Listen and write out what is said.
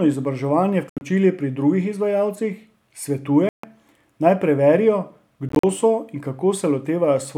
izobraževanje vključili pri drugih izvajalcih, svetuje, naj preverijo, kdo so in kako se lotevajo